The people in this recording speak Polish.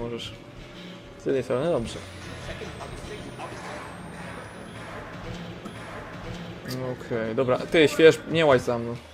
możesz. Z jednej strony dobrze. Okej, okay, dobra. Ty, śwież, nie łaź za mną.